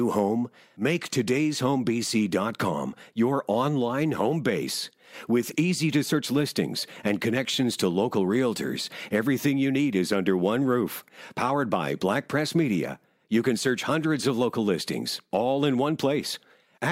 home? Make today'shomebc.com your online home base. With easy to search listings and connections to local realtors, everything you need is under one roof. Powered by Black Press Media, you can search hundreds of local listings all in one place.